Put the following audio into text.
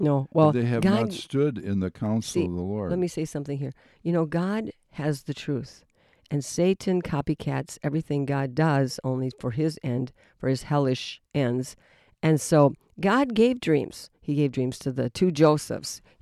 No. Well, they have God, not stood in the counsel see, of the Lord. Let me say something here. You know, God has the truth. And Satan copycats everything God does only for his end, for his hellish ends. And so God gave dreams. He gave dreams to the two Josephs.